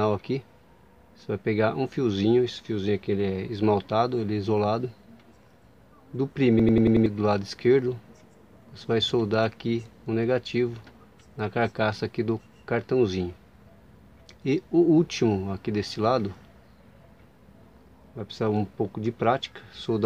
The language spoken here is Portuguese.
aqui você vai pegar um fiozinho, esse fiozinho aqui ele é esmaltado, ele é isolado. Do primeiro do lado esquerdo, você vai soldar aqui o um negativo na carcaça aqui do cartãozinho. E o último aqui desse lado, vai precisar um pouco de prática, soldar